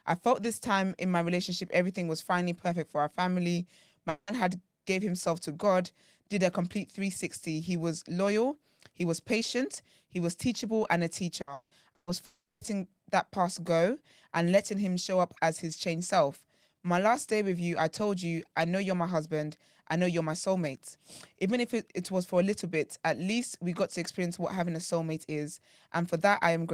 I felt this time in my relationship, everything was finally perfect for our family. My had gave himself to God, did a complete 360. He was loyal, he was patient, he was teachable and a teacher. I was letting that past go and letting him show up as his changed self. My last day with you, I told you, I know you're my husband I know you're my soulmate. Even if it, it was for a little bit, at least we got to experience what having a soulmate is. And for that, I am